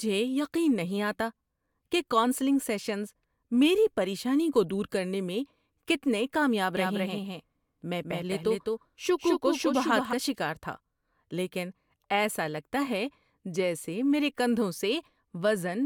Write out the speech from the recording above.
مجھے یقین نہیں آتا کہ کونسلنگ سیشنز میری پریشانی کو دور کرنے میں کتنے کامیاب رہے ہیں۔ میں پہلے تو شکوک و شبہات کا شکار تھا، لیکن ایسا لگتا ہے جیسے میرے کندھوں سے وزن